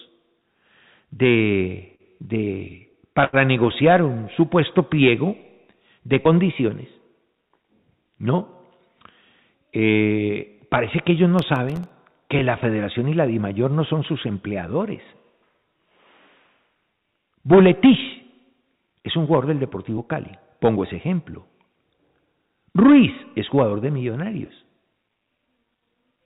de, de, para negociar un supuesto pliego de condiciones, ¿no? Eh, parece que ellos no saben que la federación y la DIMAYOR no son sus empleadores. Buletich es un jugador del Deportivo Cali, pongo ese ejemplo. Ruiz es jugador de Millonarios.